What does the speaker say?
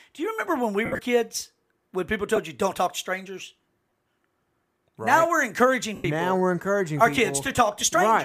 Do you remember when we were kids when people told you don't talk to strangers? Right. Now we're encouraging people. Now we're encouraging our people. kids to talk to strangers.